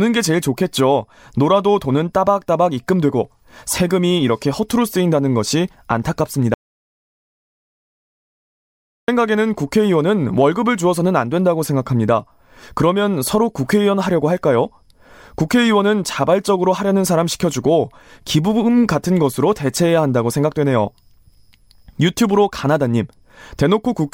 게 제일 좋겠죠. 놀아도 돈은 따박따박 입금되고 세금이 이렇게 허투루 쓰인다는 것이 안타깝습니다. 생각에는 국회의원은 월급을 주어서는 안 된다고 생각합니다. 그러면 서로 국회의원 하려고 할까요? 국회의원은 자발적으로 하려는 사람 시켜주고 기부금 같은 것으로 대체해야 한다고 생각되네요. 유튜브로 가나다님, 대놓고